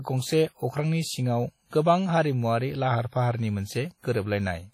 गंसे अख्रांनि सिङाव गोबां हारिमुआरि लाहार-फाहारनि मोनसे गोरोबलायनाय।